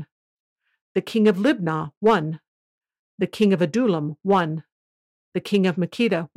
the king of Libnah, one. The king of Adullam, one. The king of Makkedah,